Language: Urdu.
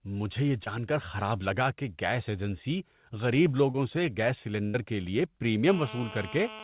مجھے یہ جان کر خراب لگا کہ گیس ایجنسی غریب لوگوں سے گیس سلنڈر کے لیے پریمیم وصول کر کے